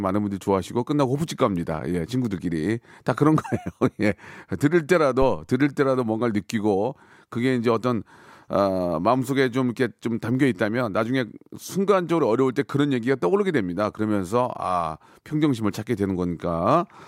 많은 분들이 좋아하시고 끝나고 호프집 갑니다. 예, 친구들끼리. 다 그런 거예요. 예. 들을 때라도, 들을 때라도 뭔가를 느끼고 그게 이제 어떤 어, 마음속에 좀 이렇게 좀 담겨 있다면 나중에 순간적으로 어려울 때 그런 얘기가 떠오르게 됩니다. 그러면서 아, 평정심을 찾게 되는 거니까